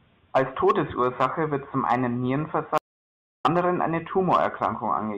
Als Todesursache wird zum einen Nierenversagen, anderen eine Tumorerkrankung